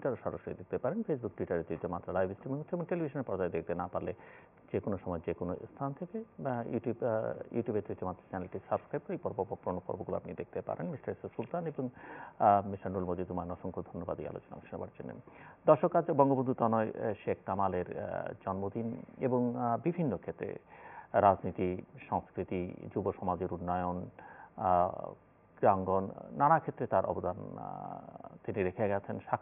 টুইটারে সরাসরি দেখতে পারেন ফেসবুক টুইটারে তৃতীয় মাত্রা লাইভ স্ট্রিমিং হচ্ছে এবং টেলিভিশনের পর্দায় দেখতে না পারলে যে কোনো সময় যে কোনো স্থান থেকে বা ইউটিউব ইউটিউবে মাত্র চ্যানেলটি সাবস্ক্রাইব করে এই পর্ব পুরনো পর্বগুলো আপনি দেখতে পারেন মিস্টার এস সুলতান এবং মিস্টার নুল মজিদ উমান অসংখ্য ধন্যবাদ এই আলোচনা অংশ নেওয়ার জন্য দর্শক আজ বঙ্গবন্ধু তনয় শেখ কামালের জন্মদিন এবং বিভিন্ন ক্ষেত্রে রাজনীতি সংস্কৃতি যুব সমাজের উন্নয়ন ক্রীড়াঙ্গন নানা ক্ষেত্রে তার অবদান তিনি রেখে গেছেন স্বাক্ষর